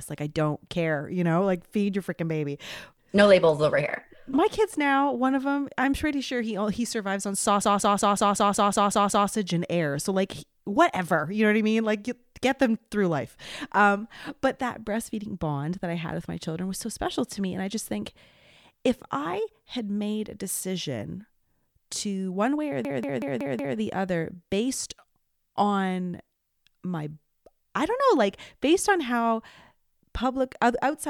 Like, I don't care, you know, like feed your freaking baby. No labels over here. My kids now, one of them, I'm pretty sure he he survives on sausage and air. So like whatever, you know what I mean? Like get them through life. Um, but that breastfeeding bond that I had with my children was so special to me, and I just think if I had made a decision to one way or the other based on my I don't know, like based on how public outside